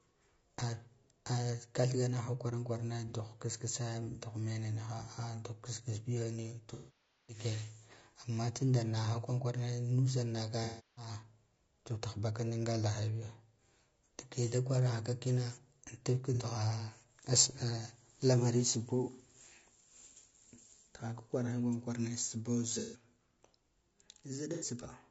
a kathga nah ha duh ksks duh mena niha duh ksks biyo, to yane amma tunda naho kwankwanane nusa naka tahba kanda gathahai biya dage da kwara haka kinatab ka duhwaha as a lamari sbo thaka kwaranga kwarane sbbo gɗɗa ziɗɗa sbba.